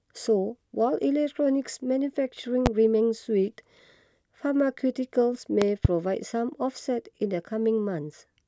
so while electronics manufacturing remains weak pharmaceuticals may provide some offset in the coming months